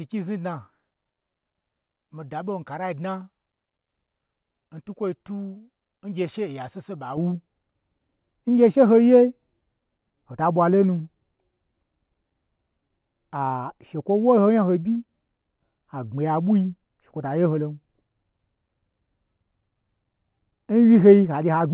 knyi znudna, mii daɓo n karai dna, n twukwoi twu n gye she oya sese ɓa wu, n gye she ho ye, hota ɓwa lonu shekwo wo ho nya ho ɓyi, ha gbmi yan ɓwui she kwota ye ho lon, n wyi hoi ha gye ha gbmi gnyi,